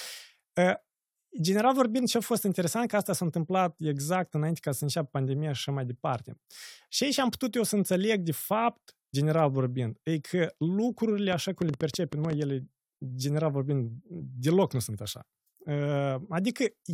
General vorbind, ce a fost interesant, că asta s-a întâmplat exact înainte ca să înceapă pandemia și așa mai departe. Și aici am putut eu să înțeleg, de fapt, general vorbind, e că lucrurile așa cum le percepe noi, ele, general vorbind, deloc nu sunt așa. Э, adică